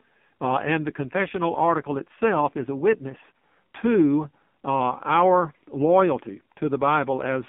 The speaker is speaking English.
uh, and the confessional article itself is a witness to uh, our loyalty to the Bible as